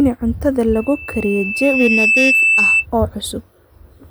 in cuntada lagu kariyey jawi nadiif ah oo cusub.